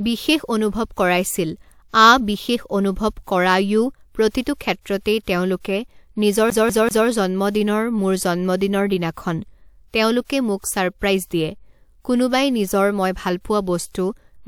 বিশেষ অনুভৱ কৰাইছিল আ বিশেষ অনুভৱ কৰাওয়ো প্ৰতিটো ক্ষেত্ৰতেই তেওঁলোকে নিজৰ জন্মদিনৰ মোৰ জন্মদিনৰ দিনাখন তেওঁলোকে মোক ছাৰপ্ৰাইজ দিয়ে, কোনোবাই নিজৰ মই ভালপোৱা বস্তু